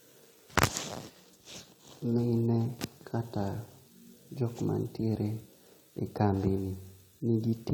Nge'nyne kata jok manitiere e kambini nigi